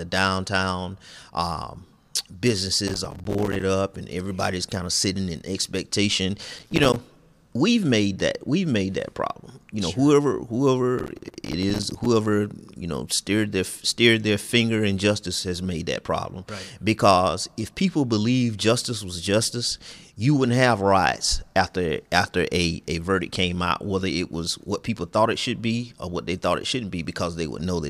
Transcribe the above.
the downtown. Um, businesses are boarded up and everybody's kind of sitting in expectation you know we've made that we've made that problem you know sure. whoever whoever it is whoever you know steered their steered their finger in justice has made that problem right. because if people believe justice was justice you wouldn't have riots after after a, a verdict came out whether it was what people thought it should be or what they thought it shouldn't be because they would know that